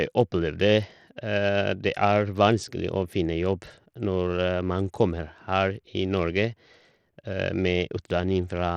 opplevde det er vanskelig å finne jobb når man kommer her i Norge med utdanning fra